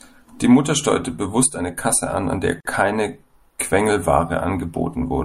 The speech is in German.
Die Mutter steuerte bewusst eine Kasse an, an der keine Quengelware angeboten